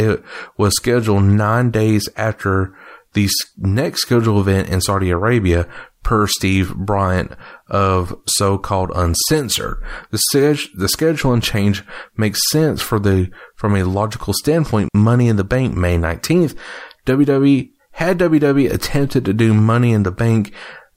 it was scheduled nine days after the next scheduled event in Saudi Arabia, per Steve Bryant of so-called Uncensored. The, schedule the scheduling change makes sense for the, from a logical standpoint, Money in the Bank May 19th. WWE had WWE attempted to do Money in the Bank